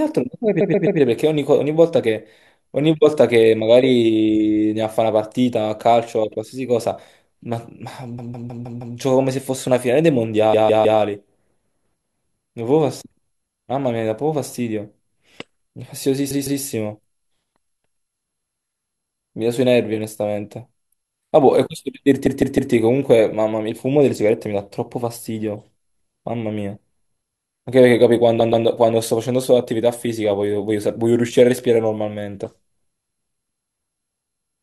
altro non posso capire perché ogni, co- ogni volta che, ogni volta che magari ne fa una partita a calcio, a qualsiasi cosa, ma, ma gioco come se fosse una finale dei mondiali. Mi dà proprio fastidio. Mamma mia, mi dà proprio fastidio. È fastidiosissimo. Mi dà sui nervi, onestamente. Ah, boh, e questo per dirti comunque, mamma mia, il fumo delle sigarette mi dà troppo fastidio. Mamma mia. Anche perché capi, quando, quando sto facendo solo attività fisica voglio, voglio sa- voglio riuscire a respirare normalmente.